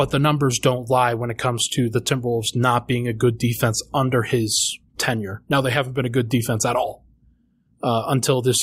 the numbers don't lie when it comes to the Timberwolves not being a good defense under his tenure. Now, they haven't been a good defense at all uh, until this